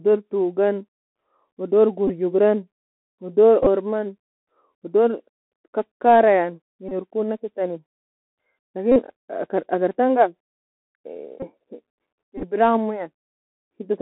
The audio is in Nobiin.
odor tugan odor gourjugran odor orman odor kakara yani en erki una ketani lakin agar tanga erbimo hidon